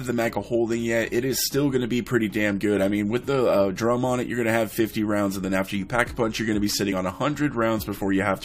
the Mag of Holding yet, it is still going to be pretty damn good. I mean, with the uh, drum on it, you're going to have 50 rounds, and then after you pack a punch, you're going to be sitting on 100 rounds before you have